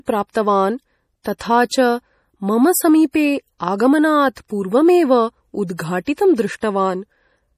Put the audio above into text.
प्राप्तवान्, तथा च मम समीपे आगमनात् पूर्वमेव उद्घाटितं दृष्टवान्,